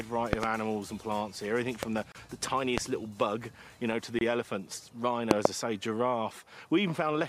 variety of animals and plants here. Everything from the, the tiniest little bug, you know, to the elephants, rhino, as I say, giraffe. We even found